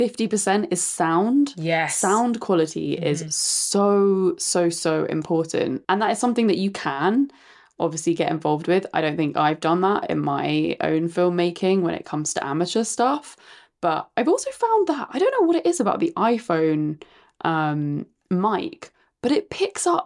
50% is sound. Yes. Sound quality mm. is so, so, so important. And that is something that you can obviously get involved with. I don't think I've done that in my own filmmaking when it comes to amateur stuff but I've also found that I don't know what it is about the iPhone um, mic, but it picks up